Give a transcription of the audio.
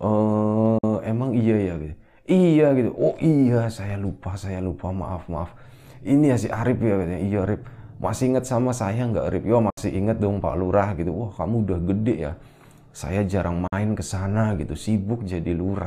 eh emang iya ya gitu iya gitu oh iya saya lupa saya lupa maaf maaf ini ya si Arif ya katanya iya Arif masih inget sama saya nggak Rip? Yo masih inget dong Pak Lurah gitu. Wah kamu udah gede ya. Saya jarang main ke sana gitu, sibuk jadi lurah